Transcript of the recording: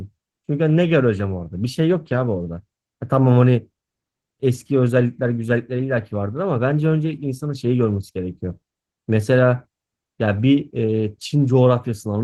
Çünkü hani ne göreceğim orada? Bir şey yok ki abi orada. Ha, tamam hani eski özellikler, güzellikler illaki vardır ama bence önce insanın şeyi görmesi gerekiyor. Mesela ya bir e, Çin coğrafyasını